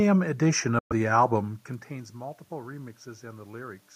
edition of the album contains multiple remixes and the lyrics.